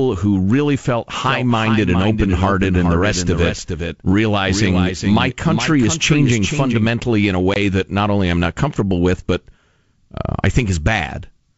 who really felt high-minded and open-hearted and the rest of it realizing my country is changing fundamentally in a way that not only I'm not comfortable with, but uh, I think is bad.